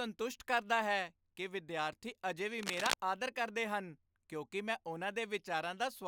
ਸੰਤੁਸ਼ਟ ਕਰਦਾ ਹੈ ਕਿ ਵਿਦਿਆਰਥੀ ਅਜੇ ਵੀ ਮੇਰਾ ਆਦਰ ਕਰਦੇ ਹਨ ਕਿਉਂਕਿ ਮੈਂ ਉਨ੍ਹਾਂ ਦੇ ਵਿਚਾਰਾਂ ਦਾ